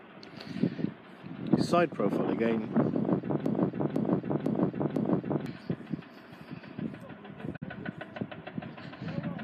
side profile again,